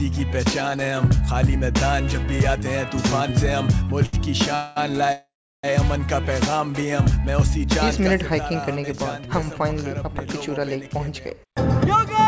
की पहचान है हम खाली मैदान जब भी आते हैं तूफान से हम मुल्क की शान लाए अमन का पैगाम भी हम मैं उसी जान मिनट हाइकिंग करने के बाद हम फाइनली अपर की चूरा लेक पहुंच गए